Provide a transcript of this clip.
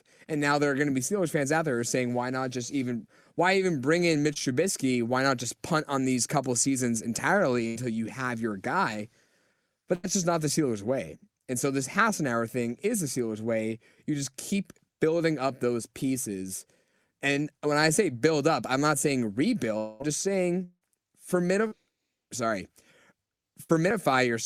And now there are going to be Steelers fans out there saying, why not just even, why even bring in Mitch Trubisky? Why not just punt on these couple seasons entirely until you have your guy? But that's just not the Steelers' way. And so this hour thing is the Steelers' way. You just keep building up those pieces. And when I say build up, I'm not saying rebuild. just saying formid- sorry, fermentify